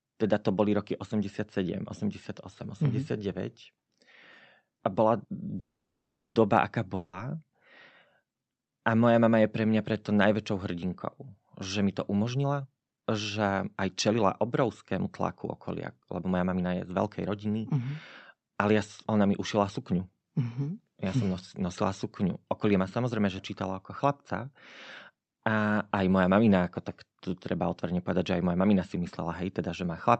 teda to boli roky 87, 88, 89. Mm-hmm. A bola doba, aká bola. A moja mama je pre mňa preto najväčšou hrdinkou, že mi to umožnila, že aj čelila obrovskému tlaku okolia, lebo moja mamina je z veľkej rodiny, mm-hmm. ale ja, ona mi ušila sukňu. Mm-hmm. Ja som nos, nosila sukňu. Okolie ma samozrejme, že čítala ako chlapca a aj moja mamina ako tak tu treba otvorene povedať, že aj moja mamina si myslela, hej, teda, že má chlapca,